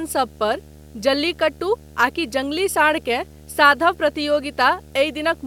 पर, जल्लीकट्टू, आकि जङ्गली साँढ़केँ साधब प्रतियोगिता, एहि दिनक